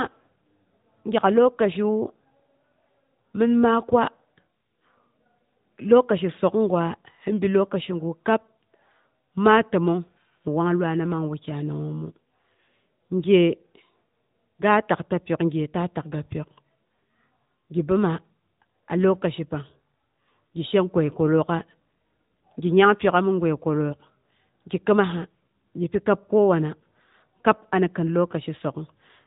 gyak lokaciwu ma mɨn ma kwa lokaci sok'ung gwa hin bi lokaci gu kab ma təmong mi wang luana man wukyai nangngoomu. Gye ga pyok gye ta takga pyok gye ta takga pyok gi bəoma a lokaci pang gi she goi kwalooka, gi nyang pyok ai mi goi kwallook gi kiɨmaka gi pi kab kowana kab any kim lokaci sok'ung